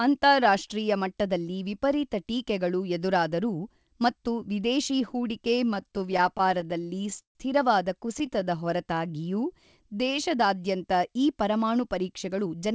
ಅಂತಾರಾಷ್ಟ್ರೀಯ ಮಟ್ಟದಲ್ಲಿ ವಿಪರೀತ ಟೀಕೆಗಳು ಎದುರಾದರೂ ಮತ್ತು ವಿದೇಶಿ ಹೂಡಿಕೆ ಮತ್ತು ವ್ಯಾಪಾರದಲ್ಲಿ ಸ್ಥಿರವಾದ ಕುಸಿತದ ಹೊರತಾಗಿಯೂ, ದೇಶದಾದ್ಯಂತ ಈ ಪರಮಾಣು ಪರೀಕ್ಷೆಗಳು